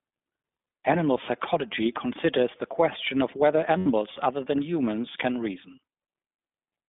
Animal psychology considers the question of whether animals other than humans can reason.